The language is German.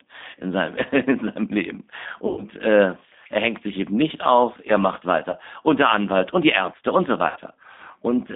in seinem, in seinem Leben. Und äh, er hängt sich eben nicht auf, er macht weiter. Und der Anwalt und die Ärzte und so weiter. Und